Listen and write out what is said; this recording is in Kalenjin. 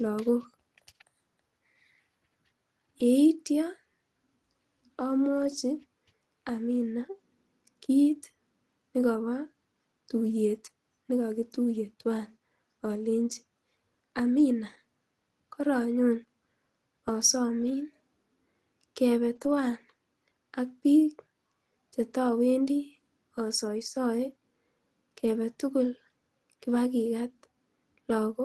lakok yeitya amwochi Amina kit nekobo tuiyet nekokituiye twan olenji Amina koronyon asomin kebe twan ak biik chetowendii asoesoe kebe tugul kibakikat lakok